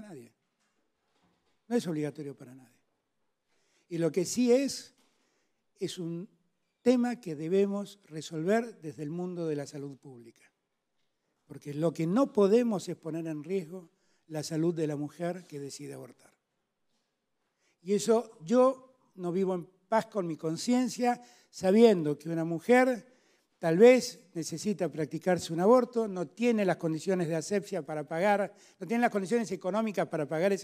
nadie. No es obligatorio para nadie. Y lo que sí es, es un tema que debemos resolver desde el mundo de la salud pública. Porque lo que no podemos es poner en riesgo la salud de la mujer que decide abortar. Y eso yo no vivo en paz con mi conciencia, sabiendo que una mujer tal vez necesita practicarse un aborto, no tiene las condiciones de asepsia para pagar, no tiene las condiciones económicas para pagar ese